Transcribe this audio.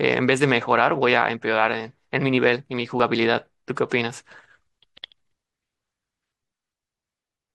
eh, en vez de mejorar, voy a empeorar en, en mi nivel y mi jugabilidad. ¿Tú qué opinas?